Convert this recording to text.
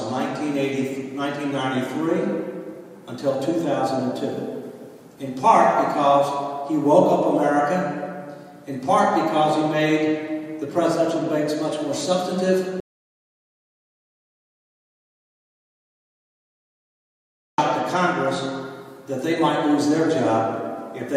from 1993 until 2002. In part because he woke up America, in part because he made the presidential debates much more substantive, shot to Congress that they might lose their job if they